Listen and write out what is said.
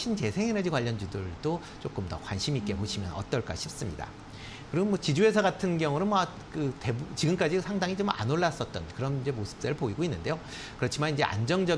신재생에너지 관련주들도 조금 더 관심 있게 보시면 어떨까 싶습니다. 그리고 뭐 지주회사 같은 경우는 뭐그 아, 대부, 지금까지 상당히 좀 안 올랐었던 그런 이제 모습들을 보이고 있는데요. 그렇지만 이제 안정적인